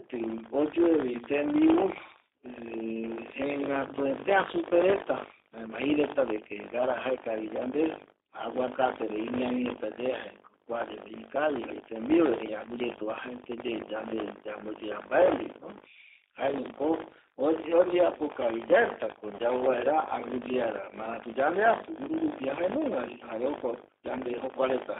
oyuevi tembiu jengätuetea supe reta jei reta de que ngara jaeikavi yande aguakatere imiari reta yae jaeko kua yepe ikavivavi tembiu erei aguƚyetavi oeajaeteye yande yamboyea mbae ndieno jaeñoko oyeapo kavi yaetako yau vaera aguƚyeara märatu yandeapo ururupia jaenungavi jare joko yande jokua reta